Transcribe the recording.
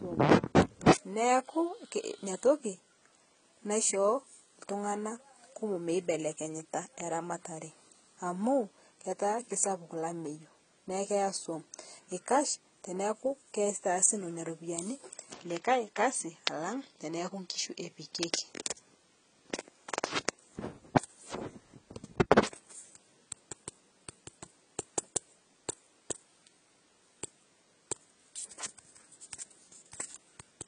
naaku inia tokii naishoo ltungana kumo eibelekenyita ramataree amu ketaaki sappuk lameyuu naa keya suom eikash teneakuu keitaasi nenia ropiyani likai kazii alang tanaaku nkishu epikiekii